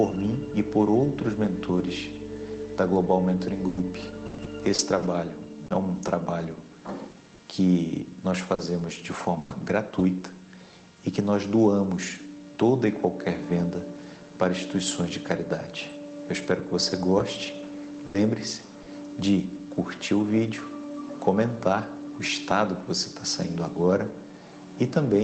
por mim e por outros mentores da Global Mentoring Group. Esse trabalho é um trabalho que nós fazemos de forma gratuita e que nós doamos toda e qualquer venda para instituições de caridade. Eu espero que você goste. Lembre-se de curtir o vídeo, comentar o estado que você está saindo agora e também